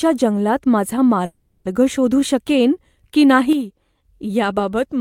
जंगलात माझा मार्ग शोधू शकेन की नाही याबाबत